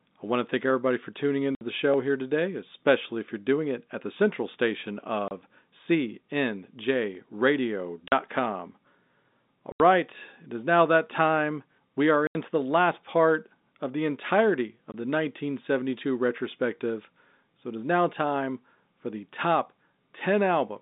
I want to thank everybody for tuning into the show here today, especially if you're doing it at the central station of cnjradio.com. All right, it is now that time. We are into the last part of the entirety of the 1972 retrospective. So it is now time for the top 10 albums